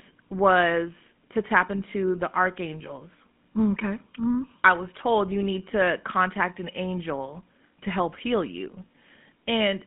was to tap into the archangels. Okay. Mm-hmm. I was told you need to contact an angel to help heal you. And,